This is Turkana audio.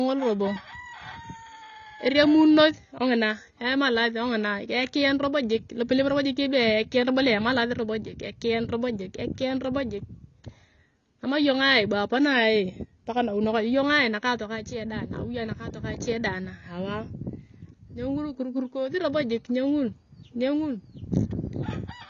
nyongol robo eriemununas kongina emalas kongina ekiyan robo jik lopalem robo jik be ekiyan robo loa emalas robo jik ekiyan robo jik lopalem robo jik tama iyongaa hee bwa apanaa hee paka nawi nakosi iyongaa hee nakatokang ache na awi anakatokang ache dang naa awaa nyongulu kirukurukosi robo jik nyongul